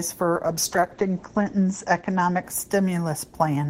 for obstructing Clinton's economic stimulus plan.